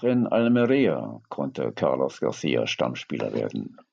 in Almería konnte Carlos García Stammspieler werden.